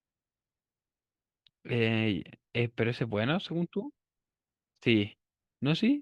eh, eh, pero ese es bueno, según tú. Sí. ¿No, sí?